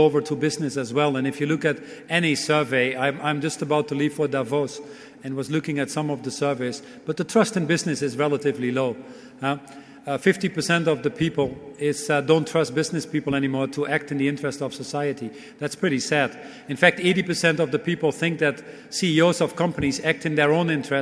over to business as well. And if you look at any survey, I'm, I'm just about to leave for Davos and was looking at some of the surveys, but the trust in business is relatively low. Huh? 50% uh, of the people is uh, don't trust business people anymore to act in the interest of society. That's pretty sad. In fact, 80% of the people think that CEOs of companies act in their own interest